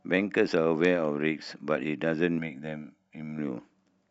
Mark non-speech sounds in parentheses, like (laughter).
bankers are aware of (unintelligible) but it doesn't make them immune